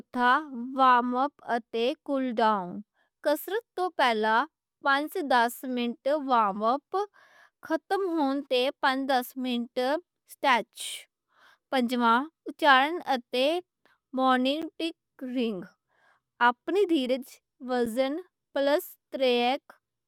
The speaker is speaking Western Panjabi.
چوٹھا، وارم اَپ اتے کول ڈاؤن۔ کسرت توں پہلا پنج توں دس منٹ وارم اَپ، ختم ہون تے پنج دس منٹ سٹریچنگ۔ پنجواں، اِنٹینسٹی اتے مانیٹرنگ ٹھیک رکھو۔ اپنے وزن تے لیول نوں بیلنس رکھ کے سٹریچ